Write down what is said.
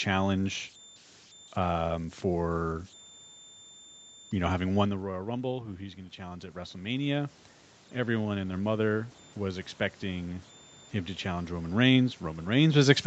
challenge um, for, you know, having won the Royal Rumble, who he's going to challenge at WrestleMania. Everyone and their mother was expecting him to challenge Roman Reigns. Roman Reigns was